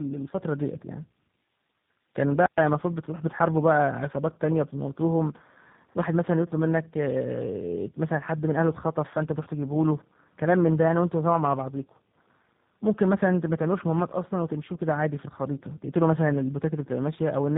الفترة ديت يعني كان بقى المفروض بتروح بتحاربوا بقى عصابات تانية وبتموتوهم واحد مثلا يطلب منك آه، مثلا حد من أهله اتخطف فأنت بتروح تجيبه له كلام من ده يعني وأنتوا طبعا مع بعضيكوا ممكن مثلا انت ما تعملوش مهمات اصلا وتمشوا كده عادي في الخريطه تقتلوا مثلا البوتات اللي بتبقى ماشيه او الناس